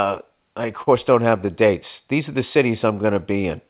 I, of course, don't have the dates. These are the cities I'm going to be in.